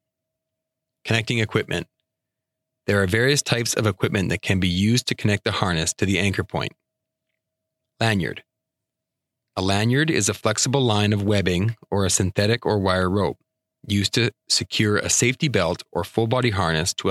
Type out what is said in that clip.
Connecting equipment. There are various types of equipment that can be used to connect the harness to the anchor point. Lanyard. A lanyard is a flexible line of webbing or a synthetic or wire rope used to secure a safety belt or full body harness to a